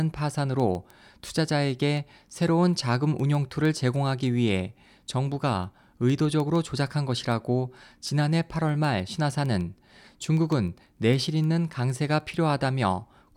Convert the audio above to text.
파산으로 투자자에게 새로운 자금 운용 툴을 제공하기 위해 정부가 의도적으로 조작한 것이라고 지난해 8월 말신화사는 중국은 내실 있는 강세가 필요하다며